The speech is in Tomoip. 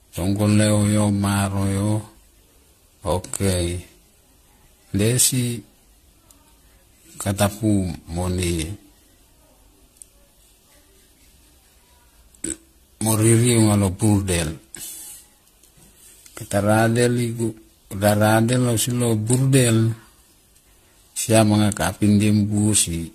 son gole o yo ok nde si kata pu mone mo ririe aunga lo burdel kata radel igo, kata radel ausi lo burdel siam anga ka pindie mbuo si